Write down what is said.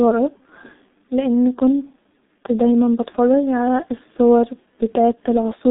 لورا-لان كنت ديما بتفرج علي الصور بتاعت العصور